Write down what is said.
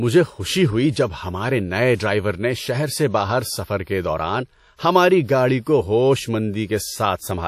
مجھے خوشی ہوئی جب ہمارے نئے ڈرائیور نے شہر سے باہر سفر کے دوران ہماری گاڑی کو ہوش مندی کے ساتھ